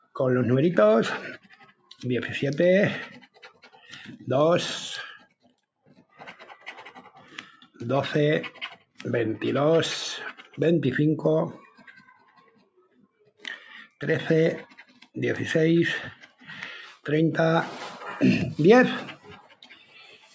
con los numeritos 17 2 12 22 25 13, 16, 30, 10